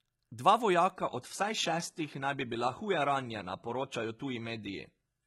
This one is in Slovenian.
Dva vojaka od vsaj šestih naj bi bila huje ranjena, poročajo tuji mediji.